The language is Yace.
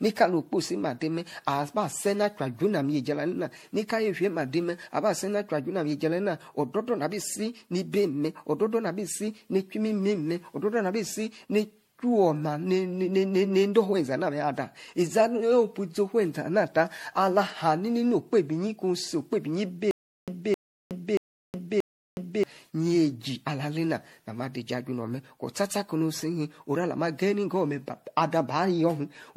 ni kalor kposi mim ade-mer aba seneh ache-ajuna mami yie-ji ala, alena, ni ka li, yefia him, ade mer, aba asene aju nam, alena odor-odor tabi-si, na bi si-ni-beam mer, odor-dor ni-bi-si, ne-chu-immemeh, odor-dor na bi-si ne-clu-woma, ne-nede-owie-ezee amah, ada izi ala, awo-opuu isi, owey ezee ama tah, alahami-ni no-kpebi iyie ku, si oh kpebi iyie, bede-ofue-zee yie-jie ala, lena, nama, ada-iji aju-nu mer, oh sta-sta kumu-si, oru, ala-ma geyi niggo orr mer, ada ba yor him